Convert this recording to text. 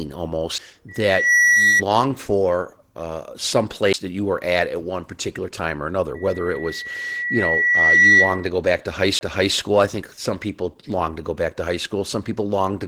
almost that you long for uh, some place that you were at at one particular time or another. Whether it was, you know, uh, you longed to go back to high school. I think some people long to go back to high school. Some people long to